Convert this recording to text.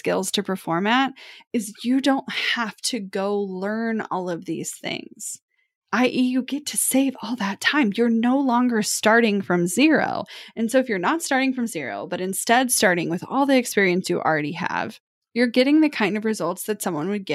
skills to perform at is you don't have to go learn all of these things. I.e., you get to save all that time. You're no longer starting from zero. And so, if you're not starting from zero, but instead starting with all the experience you already have, you're getting the kind of results that someone would